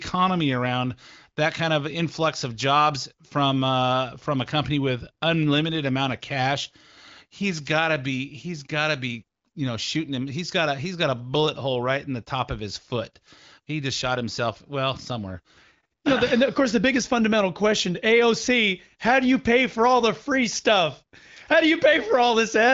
economy around. That kind of influx of jobs from uh, from a company with unlimited amount of cash. He's gotta be. He's gotta be. You know, shooting him. He's got a. He's got a bullet hole right in the top of his foot. He just shot himself. Well, somewhere no, the, and of course, the biggest fundamental question AOC, how do you pay for all the free stuff? How do you pay for all this, Ed?